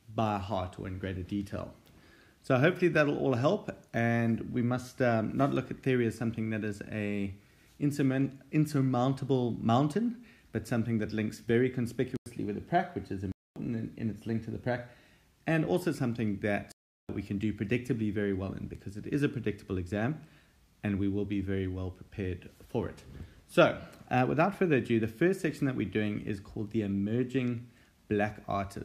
by heart or in greater detail. So hopefully that'll all help. And we must um, not look at theory as something that is a insurmountable mountain, but something that links very conspicuously with the prac, which is important in, in its link to the prac, and also something that we can do predictably very well in because it is a predictable exam and we will be very well prepared for it. So, uh, without further ado, the first section that we're doing is called the emerging black